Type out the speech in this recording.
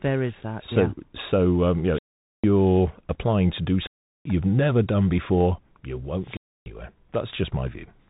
There is that. So, yeah. so um, you you're applying to do that you've never done before, you won't anywhere. That's just my view.